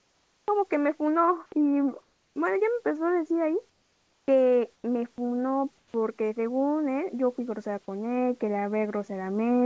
Como que me funó. Y bueno, ya me empezó a decir ahí que me funó porque según él, yo fui grosera con él, que la hablé groseramente,